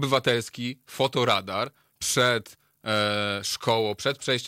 obywatelski fotoradar przed e, szkołą, przed przejściem